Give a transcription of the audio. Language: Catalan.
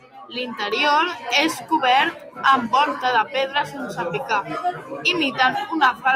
L'interior és cobert amb volta de pedra sense picar, imitant una